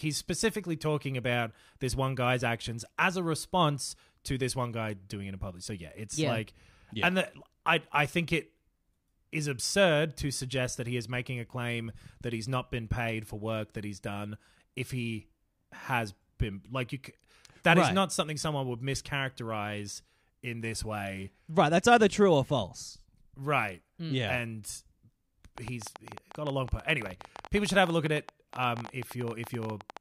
he's specifically talking about this one guy's actions as a response to this one guy doing it in public. So yeah, it's Yeah. like, Yeah. and the, I I think it is absurd to suggest that he is making a claim that he's not been paid for work that he's done if he has been like you. c- That is not something someone would mischaracterize in this way, Right, that's either true or false. right? Mm. Yeah. and he's got a long part. Anyway, people should have a look at it um, if you're if you're